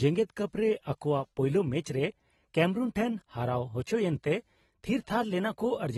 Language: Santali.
ᱡᱮᱜᱮᱫ ᱠᱟᱯ ᱨᱮ ᱟᱠᱚᱣᱟᱜ ᱯᱳᱭᱞᱳ ᱢᱮᱹᱪ ᱨᱮ ᱠᱮᱹᱢᱮᱨᱩᱱ ᱴᱷᱮᱱ ᱦᱟᱨᱟᱣ ᱦᱚᱪᱚᱭᱮᱱᱛᱮ ᱛᱷᱤᱨᱛᱷᱟᱨ ᱞᱮᱱᱟ ᱠᱚ